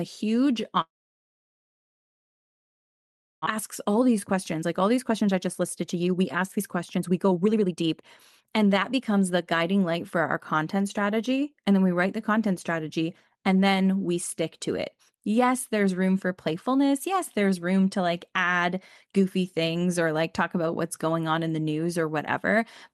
a huge asks all these questions, like all these questions I just listed to you. We ask these questions, we go really, really deep. And that becomes the guiding light for our content strategy. And then we write the content strategy and then we stick to it. Yes, there's room for playfulness. Yes, there's room to like add goofy things or like talk about what's going on in the news or whatever.